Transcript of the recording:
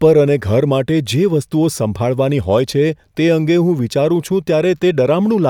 પર અને ઘરે માટે જે વસ્તુઓ સંભાળવાની હોય છે તે અંગે હું વિચારું છું ત્યારે તે ડરામણું